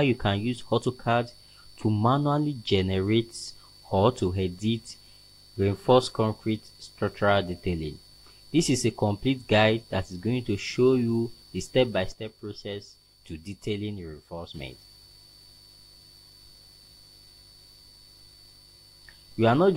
you can use AutoCAD to manually generate or to edit reinforced concrete structural detailing this is a complete guide that is going to show you the step-by-step -step process to detailing reinforcement you are not